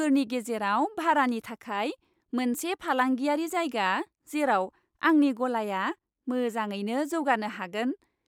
नोगोरनि गेजेराव भारानि थाखाय मोनसे फालांगियारि जायगा जेराव आंनि गलाया मोजाङैनो जौगानो हागोन